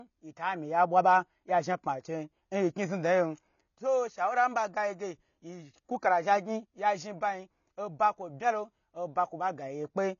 yi ta mi ya bwa ba ya zha pma cher nyi kni zni dna yen so shewura miyi magayi ge yi kukala zha gyn ya zhni ba yin oba kwo bma lo oba kwo ba ga yi ye kpe